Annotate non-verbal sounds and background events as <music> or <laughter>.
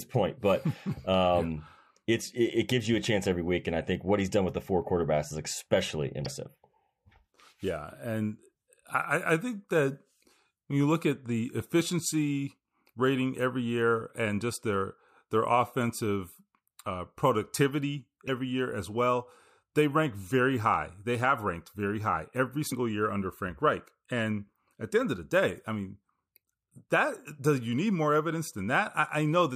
point, but <laughs> um, yeah. it's it, it gives you a chance every week, and I think what he's done with the four quarterbacks is especially impressive. Yeah, and I, I think that when you look at the efficiency rating every year and just their their offensive uh, productivity every year as well, they rank very high. They have ranked very high every single year under Frank Reich. And at the end of the day, I mean, that does you need more evidence than that? I, I know that